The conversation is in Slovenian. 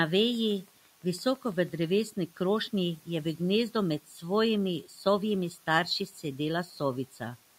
veji, visoko v drevesni krošnji, je v gnezdu med svojimi sovjimi starši sedela sovica.